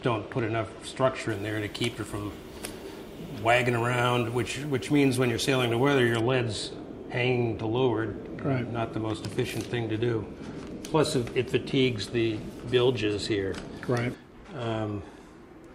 don't put enough structure in there to keep it from wagging around. Which which means when you're sailing to weather, your lead's hanging to leeward. Right. Not the most efficient thing to do. Plus, it, fatigues the bilges here. Right. Um,